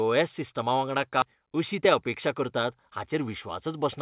ओ. S. सिस्टमावांगडा काम अशी ते अपेक्षा करतात हाचेर विस्वासच बसना